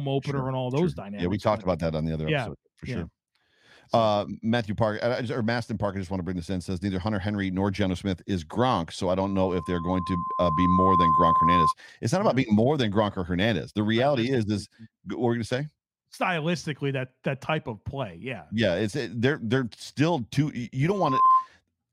opener, sure, and all those sure. dynamics. Yeah, we talked about that on the other yeah, episode for yeah. sure. Uh, Matthew Park or Maston uh, I just want to bring this in says neither Hunter Henry nor Jonnu Smith is Gronk, so I don't know if they're going to uh, be more than Gronk Hernandez. It's not about mm-hmm. being more than Gronk or Hernandez. The reality is, is what we're going to say stylistically that that type of play. Yeah, yeah. It's it, they're they're still two. You don't want to.